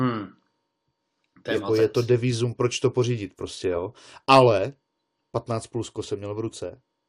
Hmm. jako je to devízum, proč to pořídit prostě, jo. Ale 15 plusko jsem měl v ruce.